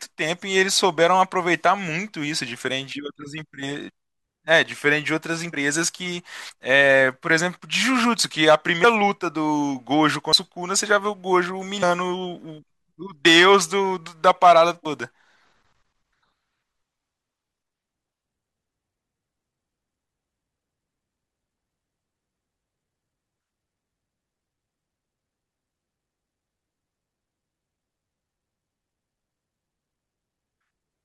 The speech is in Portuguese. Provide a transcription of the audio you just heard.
tempo e eles souberam aproveitar muito isso, diferente de outras, empre- é, diferente de outras empresas que, é, por exemplo, de Jujutsu, que a primeira luta do Gojo contra Sukuna, você já vê o Gojo humilhando o, o- o deus do- do- da parada toda.